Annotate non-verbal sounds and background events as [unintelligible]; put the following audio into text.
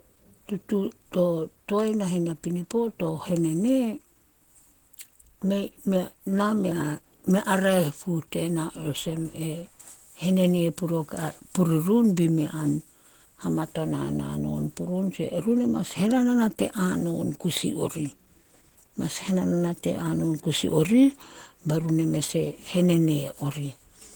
Tutuut to toae nahen na pinapo to henene, [unintelligible] mei a raeh puh tena olsem e henene puri [unintelligible] puri run. Be mei a hamatonan hahon purun tse erun e mas henanate hanon kusi orih. Mas henenanate hanon kusi orih, bai run e mes e henenee orih.